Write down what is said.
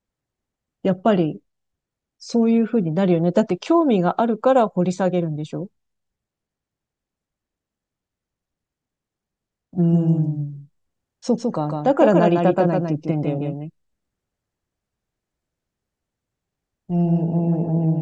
やっぱりそういうふうになるよね。だって興味があるから掘り下げるんでしょうん。そっか。だから成り立たないって言ってんだよね。うんうんう